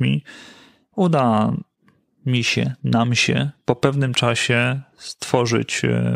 uda mi się, nam się po pewnym czasie stworzyć e,